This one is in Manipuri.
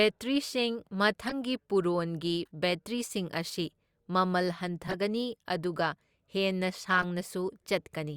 ꯕꯦꯇ꯭ꯔꯤꯁꯤꯡ ꯃꯊꯪꯒꯤ ꯄꯨꯔꯣꯟꯒꯤ ꯕꯦꯇ꯭ꯔꯤꯁꯤꯡ ꯑꯁꯤ ꯃꯃꯜ ꯍꯟꯊꯒꯅꯤ ꯑꯗꯨꯒ ꯍꯦꯟꯅ ꯁꯥꯡꯅꯁꯨ ꯆꯠꯀꯅꯤ꯫